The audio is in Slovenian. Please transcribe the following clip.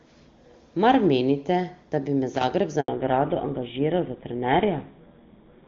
Mar menite, da bi me Zagreb za nagrado angažiral za trenerja?